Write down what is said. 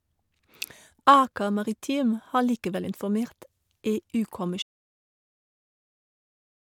Aker Maritime har likevel informert EU-kommisjonen